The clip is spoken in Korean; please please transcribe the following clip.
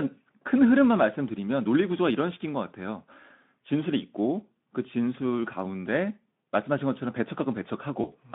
약간 큰 흐름만 말씀드리면 논리 구조가 이런 식인 것 같아요. 진술이 있고 그 진술 가운데 말씀하신 것처럼 배척하건 배척하고